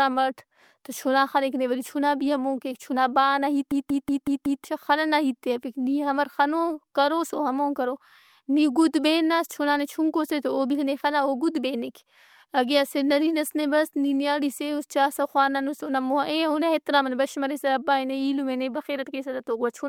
اٹ تو چنا خنک نے تووری چنا بھی ہمون کیک چنا با نا ہیت ہمیشہ کل ئنا ہیت ئے ہرفپک۔ نی امر خنو کروس او ہمون کرو۔ نی گُد بیناس چنا نا چھنکوس اے تو او بھی نے خنا تو او گد بینک۔ اگہ نرینہ ئس نے بس، نی نیاڑیس ئے اُس، چاسہ خوانانُس اونا مُہ- ایہن احترام اٹ بش مریسہ۔ ابا ئے نا، ایلم اے نا بخیرٹ کیسہ تا۔ تو